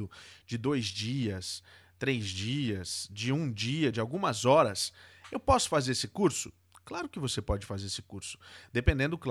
de dois dias, três dias, de um dia, de algumas horas. Eu posso fazer esse curso? Claro que você pode fazer esse curso, dependendo,